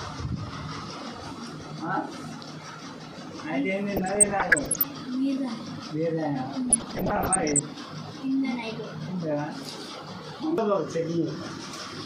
అయితే ఏంది నది రాదు వీరాయా తిన్నావా మరి ఉండదు చట్నీ